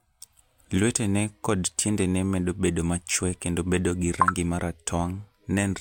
Lwetene koda tiendene medo bedo machwe kendo bedo gi rangi ma ratong, nenre